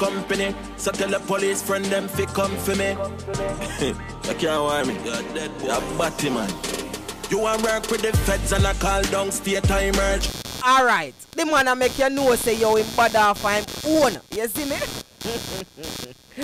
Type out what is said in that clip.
company. So tell the police friend them fi come for me. you can't worry me. You're dead boy. You're man. You a work with the feds and I call down state time merge. Alright, the man I make you know say yo in bad off him own. You see me?